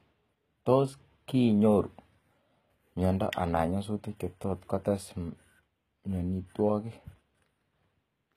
Tos kiinyoru miando ana nyasutik che tos kotes mwaninotok?